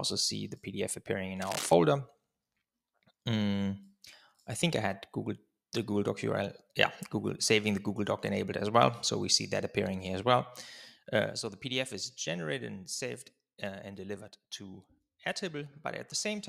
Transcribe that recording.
also see the PDF appearing in our folder. Mm, I think I had Google the Google Doc URL, yeah, Google saving the Google Doc enabled as well. So we see that appearing here as well. Uh, so the PDF is generated and saved uh, and delivered to Airtable, but at the same